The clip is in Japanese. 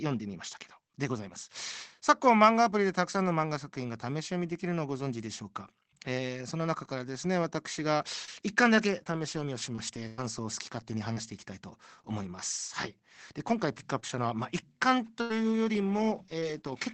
読んでみましたけどでございます昨今漫画アプリでたくさんの漫画作品が試し読みできるのをご存知でしょうかえー、その中からですね私が一巻だけ試し読みをしまして感想を好き勝手に話していきたいと思います。はい、で今回ピックアップしたのは、まあ、巻というよりも、えーと、と結